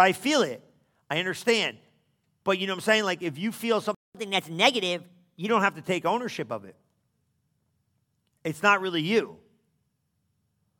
I feel it. I understand. But you know what I'm saying? Like, if you feel something that's negative, you don't have to take ownership of it. It's not really you.